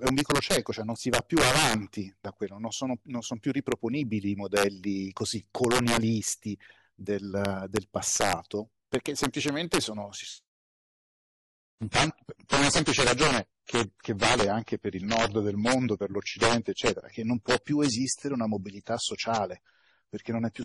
è un vicolo cieco, cioè non si va più avanti da quello, non sono, non sono più riproponibili i modelli così colonialisti del, del passato, perché semplicemente sono, si Intan- per una semplice ragione che, che vale anche per il nord del mondo, per l'Occidente, eccetera, che non può più esistere una mobilità sociale perché non è più